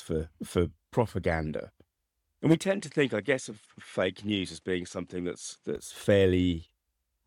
for, for propaganda. And we tend to think, I guess, of fake news as being something that's, that's fairly